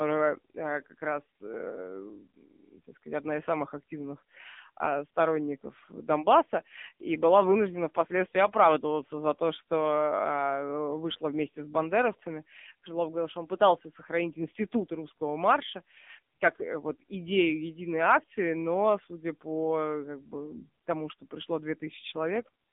которая а, как раз, а, так сказать, одна из самых активных а, сторонников Донбасса, и была вынуждена впоследствии оправдываться за то, что а, вышла вместе с бандеровцами. Крылов говорил, что он пытался сохранить институт русского марша, как э, вот идею единой акции, но, судя по как бы, тому, что пришло 2000 человек,